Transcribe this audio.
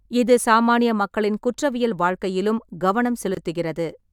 இது சாமானிய மக்களின் குற்றவியல் வாழ்க்கையிலும் கவனம் செலுத்துகிறது.